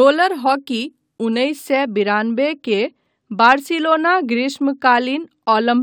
roller hockey उन्नैस सए बिरानबे के बार्सिलोना ग्रीष्मकालीन